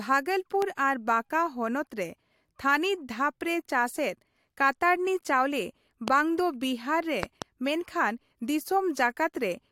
ᱵᱷᱟᱜᱚᱞᱯᱩᱨ ᱟᱨ ᱵᱟᱸᱠᱟ ᱦᱚᱱᱚᱛ ᱨᱮ ᱛᱷᱟᱹᱱᱤᱛ ᱫᱷᱟᱯ ᱨᱮ ᱪᱟᱥᱮᱫ ᱠᱟᱛᱟᱨᱱᱤ ᱪᱟᱣᱞᱮ ᱵᱟᱝ ᱫᱚ ᱵᱤᱦᱟᱨ ᱨᱮ ᱢᱮᱱᱠᱷᱟᱱ ᱫᱤᱥᱚᱢ ᱡᱟᱠᱟᱛ ᱨᱮ